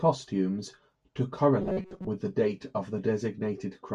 costumes to correlate with the date of the designated